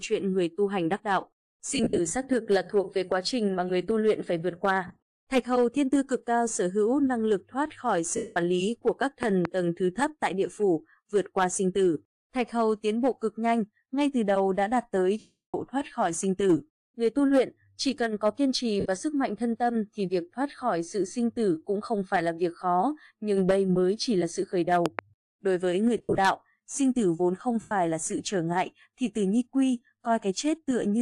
chuyện người tu hành đắc đạo. Sinh tử xác thực là thuộc về quá trình mà người tu luyện phải vượt qua. Thạch hầu thiên tư cực cao sở hữu năng lực thoát khỏi sự quản lý của các thần tầng thứ thấp tại địa phủ, vượt qua sinh tử. Thạch hầu tiến bộ cực nhanh, ngay từ đầu đã đạt tới độ thoát khỏi sinh tử. Người tu luyện, chỉ cần có kiên trì và sức mạnh thân tâm thì việc thoát khỏi sự sinh tử cũng không phải là việc khó, nhưng đây mới chỉ là sự khởi đầu. Đối với người tu đạo, sinh tử vốn không phải là sự trở ngại, thì từ nhi quy, coi cái chết tựa như